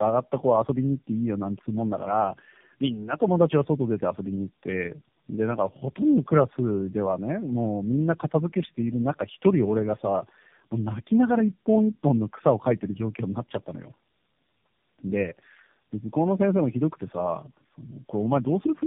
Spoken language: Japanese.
上がった子は遊びに行っていいよなんつうもんだからみんな友達は外出て遊びに行ってでなんかほとんどクラスではねもうみんな片付けしている中一人俺がさもう泣きながら一本一本の草を描いてる状況になっちゃったのよ。でで図工の先生もひどくてさ「そのこうお前どうするつ